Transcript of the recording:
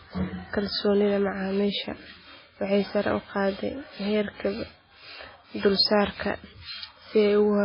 kalsoonida macaamiisha waxay sare u qaadeen heerka dulsaarka si ay uga